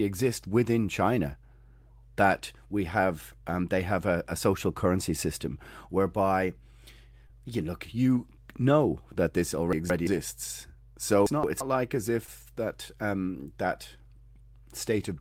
exists within China. That we have, um, they have a, a social currency system whereby, you look, you know that this already exists. So it's not like as if that um, that state of